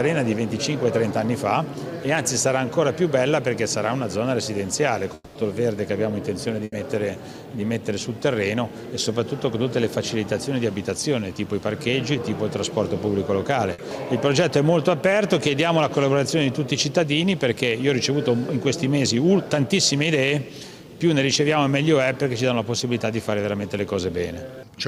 Arena di 25-30 anni fa e anzi sarà ancora più bella perché sarà una zona residenziale con tutto il verde che abbiamo intenzione di mettere, di mettere sul terreno e soprattutto con tutte le facilitazioni di abitazione tipo i parcheggi e tipo il trasporto pubblico locale. Il progetto è molto aperto, chiediamo la collaborazione di tutti i cittadini perché io ho ricevuto in questi mesi tantissime idee più ne riceviamo meglio è perché ci danno la possibilità di fare veramente le cose bene. Ci